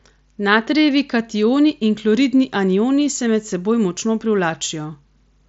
Natrijevi kationi in kloridni anioni se med seboj močno privlačijo.